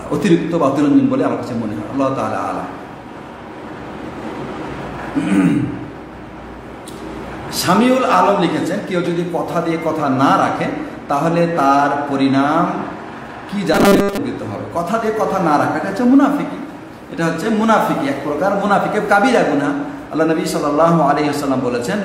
অতিরিক্ত বা অতিরঞ্জন বলে আমার কাছে মনে হয় আল্লাহ তালা আলা সামিউল আলম লিখেছেন কেউ যদি কথা দিয়ে কথা না রাখে তাহলে তার পরিণাম কি জানালে উপকৃত হবে কথা দিয়ে কথা না রাখা এটা হচ্ছে মুনাফিকি এটা হচ্ছে মুনাফিকি এক প্রকার মুনাফিকে কাবিরা গুনা আল্লাহ নবী সাল্লাহ আলী আসসালাম বলেছেন